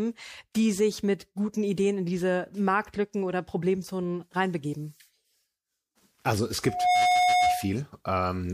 die sich mit guten Ideen in diese Marktlücken oder Problemzonen reinbegeben? Also es gibt wirklich, wirklich viel. Ähm,